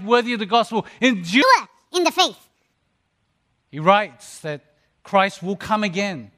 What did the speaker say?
worthy of the gospel. Endure in the faith. He writes that Christ will come again.